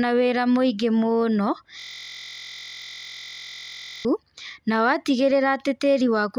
na wĩra mũingĩ mũũno, na watigĩrĩra atĩ tĩri waku